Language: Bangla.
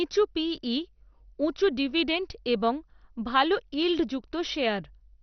নিচু পি ই, উঁচু ডিভিডেণ্ড, এবং ভাল ইল্ডযুক্ত শেয়ার